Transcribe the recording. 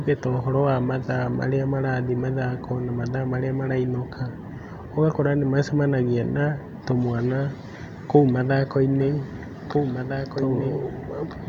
tũge ta ũhoro wa mathaa marĩa marathiĩ mathako na mathaa marĩa marainũka ũgakora nĩ macamanagĩa na tũmwana kũu mathako-inĩ